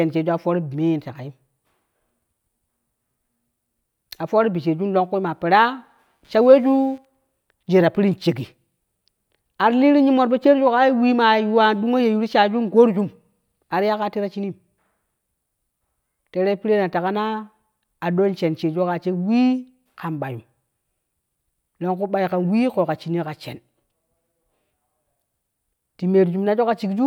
sheen sheeju a fooro bi mee ne tege yem a fooro bisheejuru longku maa peraa sha weju jiye ta piri in shegi ati liru yimmo tipo sheeriju ƙaa ye wii ma yuuwa in dungu yeiyeru shaiju in koorijum ati ya kaa tem ta shinim teere piree ni taga naa aoloo shen sheeju ka she wii kan ɓayum longku ɓai kan wii kooga shinii ƙa shen ti meruju mina ka shigju